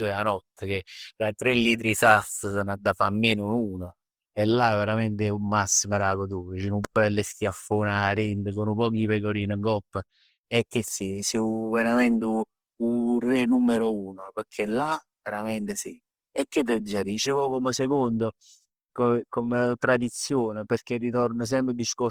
doje 'a nott che da tre litri 'e salsa s'adda fa almeno una. E là veramente è 'o massimo dà goduria, ceh 'nu bell schiaffon 'a into, cu nu poc 'e pecorin ngopp. E che si? Si verament 'o re numero uno, pecchè là veramente sì. E che t'aggia dice, poje come secondo, come tradizione, perchè ritorna semp 'o discorso